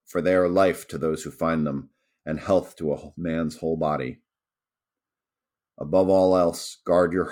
for they are life to those who find them, and health to a man's whole body. Above all else, guard your